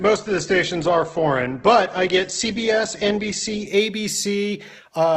most of the stations are foreign, but I get CBS, NBC, ABC, uh,